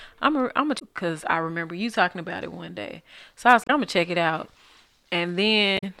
I'm a, I'm gonna because I remember you talking about it one day. So I was I'm gonna check it out. And then